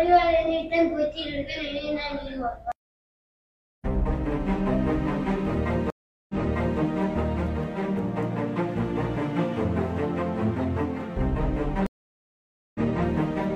ஒருவர் என்னிடம் போற்றி இருக்க நிலைநாள் நீடுவாழ்வாள்